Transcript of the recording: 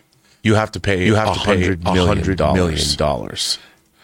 you have to pay a hundred million dollars.